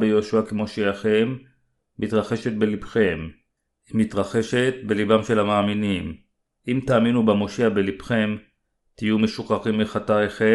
ביהושע כמושיעכם, מתרחשת בלבכם. היא מתרחשת בלבם של המאמינים. אם תאמינו במושיע בלבכם, תהיו משוכחים מחטאיכם,